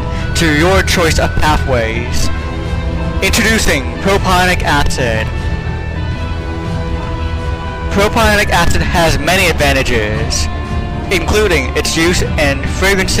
to your choice of pathways. Introducing propionic acid. Propionic acid has many advantages, including its use in fragrances